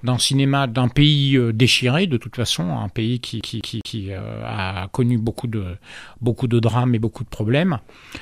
cinéma d'un pays euh, déchiré, de toute façon, un pays qui euh, a connu beaucoup de, beaucoup de drames et beaucoup de problèmes,